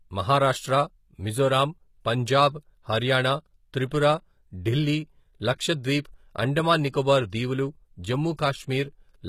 మహారాష్ట్ర, మిజోరాం, పంజాబ్, హర్యానా, త్రిపుర, ఢిల్లీ, లక్షద్వీప్, అండమాన్ నికోబార్ దీవులు, జమ్ము కాశ్మీర్,